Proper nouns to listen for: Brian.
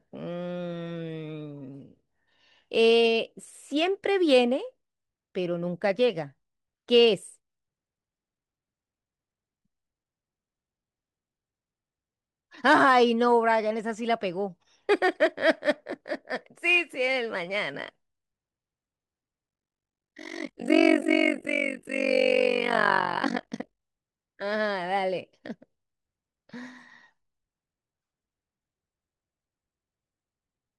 Mm, eh, siempre viene, pero nunca llega. ¿Qué es? Ay, no, Brian, esa sí la pegó. Sí, sí, el mañana. Sí, sí, sí, sí. Ah, ah, dale.